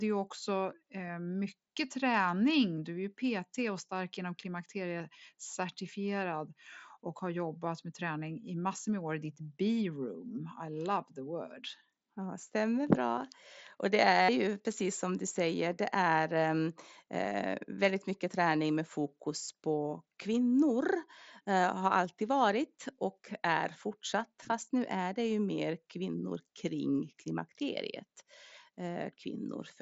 ju också mycket mycket träning. Du är ju PT och stark inom klimakteriecertifierad och har jobbat med träning i massor med år i ditt B-room. I love the word. Ja, stämmer bra. Och det är ju precis som du säger, det är ehm, eh, väldigt mycket träning med fokus på kvinnor. Eh, har alltid varit och är fortsatt, fast nu är det ju mer kvinnor kring klimakteriet. Eh, kvinnor